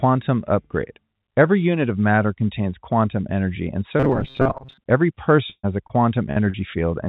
Quantum Upgrade. Every unit of matter contains quantum energy, and so do our cells. Every person has a quantum energy field and